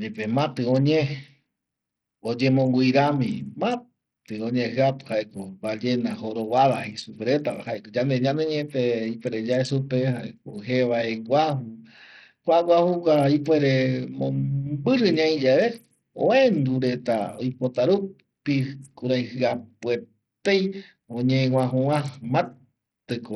yepe mati oñe oyemongui rami mati oñe jiapu jaeko ballena jorovada jei supe retava yande ñaneñepe ipuere yae supe jaeko jevae guaju kuaguajugua ipuere mombiri ñaiyae oendu reta oipota rupi kurai jiapuetei oñeguajugua matiko